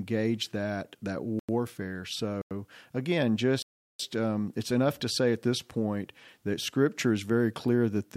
engage that that warfare. So again, just um, it's enough to say at this point that Scripture is very clear that